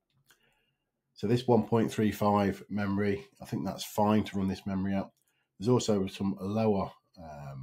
So this 1.35 memory, I think that's fine to run this memory up. There's also some lower um,